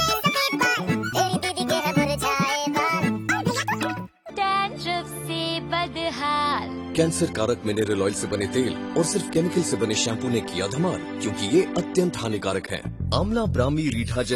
गए सफेद बाल तेरी दीदी के है मुरझाए बाल और भैया तो डैंड्रफ से बदहाल कैंसर कारक मिनरल ऑयल से बने तेल और सिर्फ केमिकल से बने शैम्पू ने किया धमाल क्योंकि ये अत्यंत हानिकारक है आमला ब्राह्मी रीठा